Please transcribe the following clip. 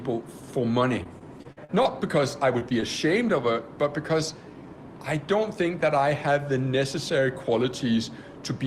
people for money. Not because I would be ashamed of it, but because I don't think that I have the necessary qualities to be